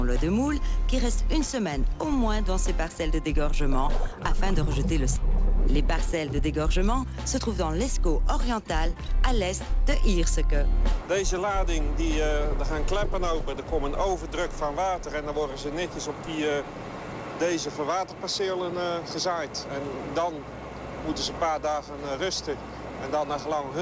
lot de moules qui reste une semaine au moins dans ces parcelles de dégorgement afin de rejeter le Les parcelles de dégorgement se trouvent dans l'Esco oriental à l'est de Ierseke. Deze lading die, uh, gaan kleppen open, er komt een overdruk van water en dan worden ze netjes op die, uh, deze verwaterpercelen uh, gezaaid. En dan moeten ze een paar dagen eh, rusten. En dan naar gelang